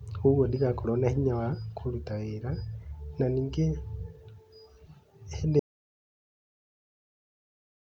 ũguo ndigakorwo na hinya wa kũruta wĩra na ningĩ hĩndĩ